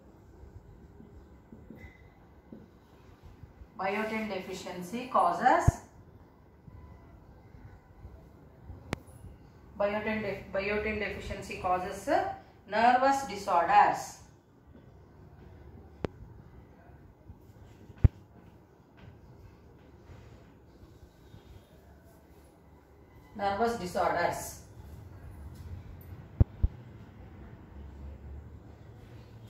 biotin deficiency causes biotin, de biotin deficiency causes nervous disorders nervous disorders